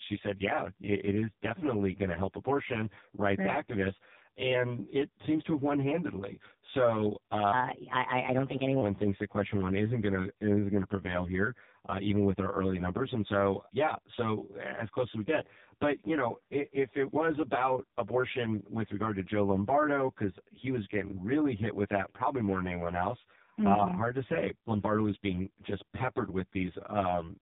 She said, "Yeah, it, it is definitely going to help abortion rights right. activists," and it seems to have won handedly. So uh, I, I don't think anyone thinks that question one isn't going to isn't going to prevail here, uh, even with our early numbers. And so yeah, so as close as we get. But you know, if, if it was about abortion with regard to Joe Lombardo, because he was getting really hit with that, probably more than anyone else. Uh, mm-hmm. Uh, hard to say. Lombardo was being just peppered with these. Um,